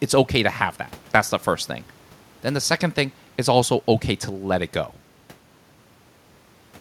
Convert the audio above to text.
it's okay to have that. That's the first thing. Then the second thing is also okay to let it go.